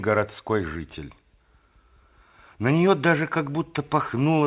городской житель. На нее даже как будто пахнуло